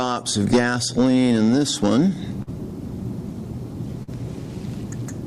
drops of gasoline in this one.